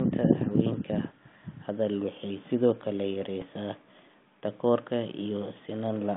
siinta haweenka hadal waxay sidoo kale yaraysaa takoorka iyo sinnaan